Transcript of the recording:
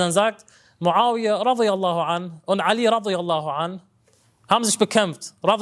dann sagt, Muawiyah radiyallahu an und Ali radiyallahu an haben sich bekämpft,